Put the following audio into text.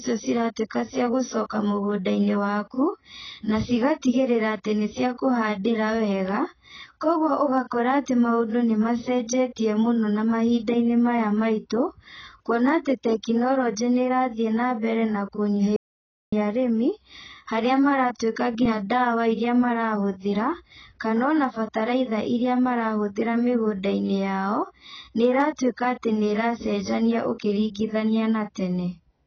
cio ciratuĩka cia gũcoka mũgũndainĩ waku, na cigatigĩrĩra atĩ nĩciakũhandĩra wega, koguo ũgakora atĩ maũndũ nĩmacenjetie mũno na mahindainĩ maya maitũ, kuona atĩ tekinorojĩ nĩrathiĩ nambere na kũhĩmbĩrio nĩ arĩmi, harĩa maratuĩka nginya ndawa iria marahũthĩra, kana ona bataraitha iria marahũthĩra mĩgũndainĩ yao, nĩratuĩka atĩ nĩracenjanio ũkĩringithania na tene.